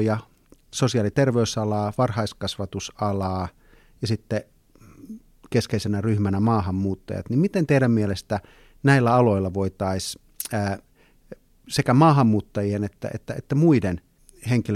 sosiaali- ja terveysalaa, varhaiskasvatusalaa ja sitten keskeisenä ryhmänä maahanmuuttajat, niin miten teidän mielestä näillä aloilla voitaisiin sekä maahanmuuttajien että, että, että muiden